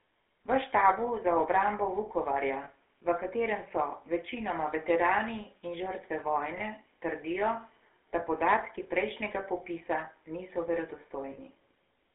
V štabu za obrambo Vukovarja, v katerem so večinoma veterani in žrtve vojne, trdijo, da podatki prejšnjega popisa niso verodostojni.